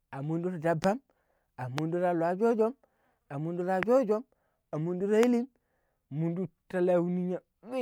a munum ti dabban a mundu ti loi sho-shom a mundu loi sho-sho a mundu ta illim mundun ti lau ninya ɗuai